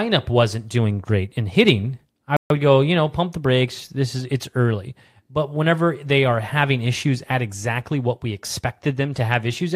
lineup wasn't doing great in hitting, I would go, you know, pump the brakes. This is it's early. But whenever they are having issues at exactly what we expected them to have issues